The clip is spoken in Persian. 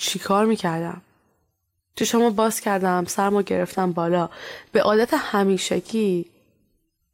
چی کار میکردم شما باز کردم سرمو گرفتم بالا به عادت همیشگی